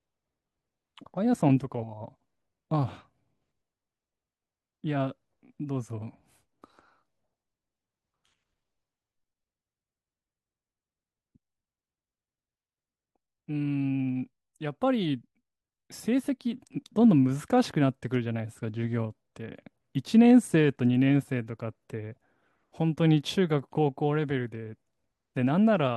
あやさんとかは、あ、いや、どうぞ。うーん、やっぱり成績、どんどん難しくなってくるじゃないですか、授業って。1年生と2年生とかって、本当に中学、高校レベルで、で、なんなら、